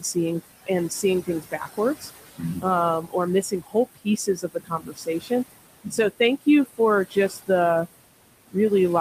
seeing and seeing things backwards mm-hmm. um, or missing whole pieces of the mm-hmm. conversation. Mm-hmm. So thank you for just the really